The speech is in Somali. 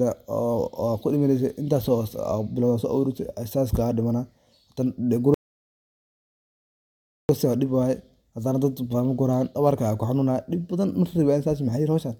oo-oo kula dinisay intaan soo gaar dhibanaa guriga dhibba ay taagantood ma qoraan dabarkaaga ka xunaa dhib badan la xiray baay insaas mahay liq shan.